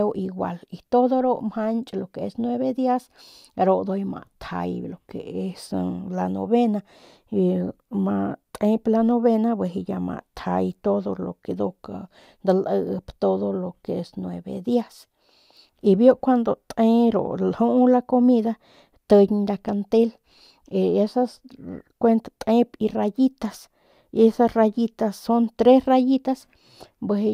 igual todo ru mjanch lo que es nueve dias ru njuy ma tjay lo que es la novena y ma tep la novena bijiy ya ma tjay todo lo dalip todo lo que es nueve dias y biu kuando te lju la comida tiñ nda kantel y esas kuent ki rayitas, esas rayitas son tres rayitas, bijiy